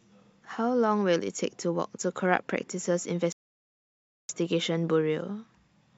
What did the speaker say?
How Long Will IT Take to Walk to Corrupt Practices Investigation Bureau